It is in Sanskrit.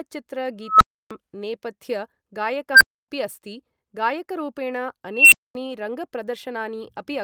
चलच्चित्र नेपथ्य गायकः अपि अस्ति, गायकरूपेण अनेकानि रङ्ग प्रदर्शनानि अपि